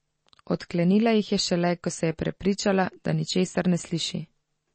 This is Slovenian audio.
Odklenila jih je šele, ko se je prepričala, da ničesar ne sliši.